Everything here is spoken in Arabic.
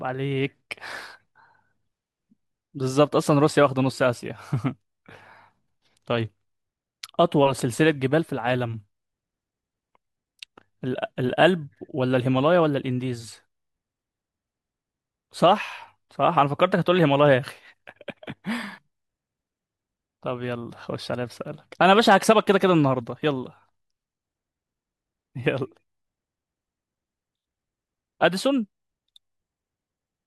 عليك بالظبط اصلا روسيا واخده نص اسيا طيب اطول سلسله جبال في العالم ال- الألب ولا الهيمالايا ولا الانديز صح صح انا فكرتك هتقول لي الهيمالايا يا اخي طب يلا خش عليا بسألك انا يا باشا هكسبك كده كده النهارده يلا يلا اديسون